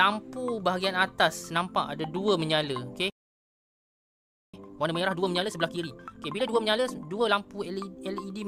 lampu bahagian atas nampak ada dua menyala, okey. Warna merah dua menyala sebelah kiri. Okey, bila dua menyala, dua lampu LED e